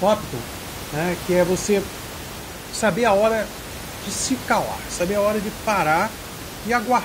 tópico é que é você saber a hora de se calar, saber a hora de parar e aguardar